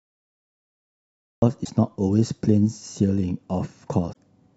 boss is not always plain sailing of course